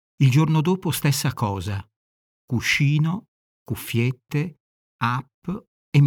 Il giorno dopo stessa cosa, cuscino, cuffiette, app e